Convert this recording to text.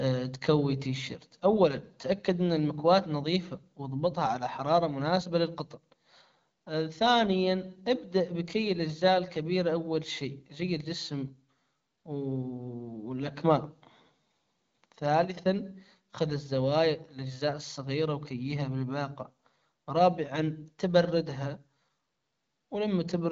تكوي تيشيرت أولًا تأكد ان المكواة نظيفة واظبطها على حرارة مناسبة للقطن ثانيا ابدأ بكي الأجزاء الكبيرة أول شي زي الجسم و الأكمام ثالثًا خذ الزوايا الاجزاء الصغيرة وكييها بالباقة رابعًا تبردها ولما تبرد